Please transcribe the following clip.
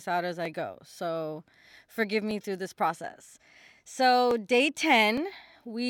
out as I go. So forgive me through this process. So, day 10, we